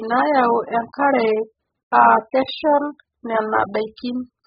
naayau enkare aa keshol Nena daikin.